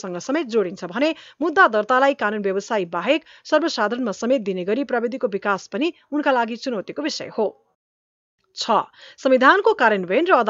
समेत जोडिन्छ भने मुद्दा दर्तालाई कानुन व्यवसाय बाहेक सर्वसाधारणमा समेत दिने गरी प्रविधिको विकास पनि उनका लागि चुनौतीको विषय हो छ संविधानको कार्यान्वयन र